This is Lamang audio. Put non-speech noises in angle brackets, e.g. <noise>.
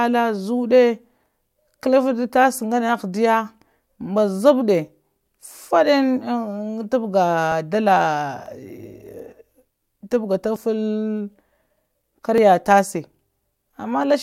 zuwode kalafad tashe gane ahadiya mbazabde fadde tapga <hesitation> dalla tapga toffal kariya tashe ama la